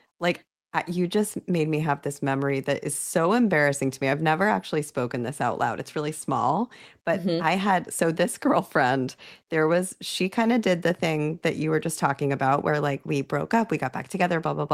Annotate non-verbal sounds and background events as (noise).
Like you just made me have this memory that is so embarrassing to me. I've never actually spoken this out loud. It's really small, but mm-hmm. I had so this (laughs) girlfriend, there was she kind of did the thing that you were just talking about where like we broke up, we got back together, blah blah